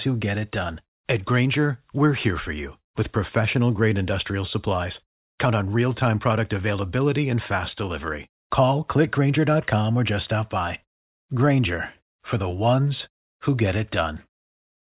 who get it done. At Grainger, we're here for you with professional grade industrial supplies. Count on real time product availability and fast delivery. Call clickgrainger.com or just stop by. Grainger for the ones who get it done.